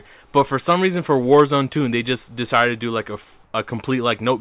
but for some reason for warzone 2 they just decided to do like a, a complete like nope